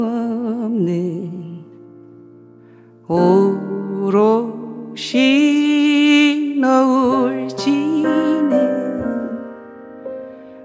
없는 오롯이 너울 지는